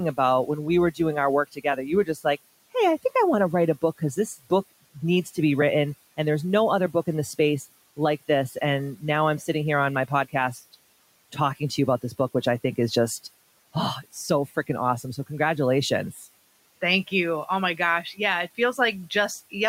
about when we were doing our work together, you were just like, hey, I think I want to write a book because this book needs to be written. And there's no other book in the space like this. And now I'm sitting here on my podcast talking to you about this book, which I think is just, oh, it's so freaking awesome. So, congratulations. Thank you. Oh my gosh. Yeah, it feels like just